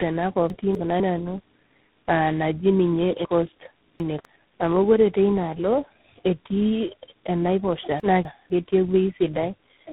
tenakop natii nanu aa enaji ninye ene Coast, amu ore teinaalo, etii enaiposha naa ketii ewueji sidai